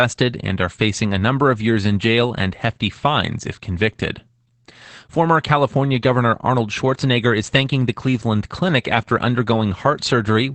arrested and are facing a number of years in jail and hefty fines if convicted. Former California Governor Arnold Schwarzenegger is thanking the Cleveland Clinic after undergoing heart surgery